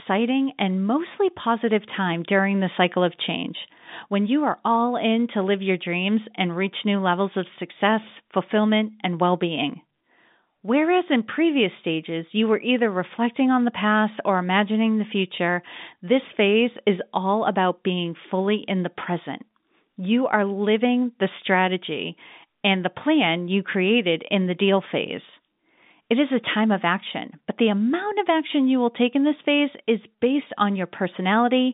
exciting and mostly positive time during the cycle of change. When you are all in to live your dreams and reach new levels of success, fulfillment, and well being. Whereas in previous stages, you were either reflecting on the past or imagining the future, this phase is all about being fully in the present. You are living the strategy and the plan you created in the deal phase. It is a time of action, but the amount of action you will take in this phase is based on your personality,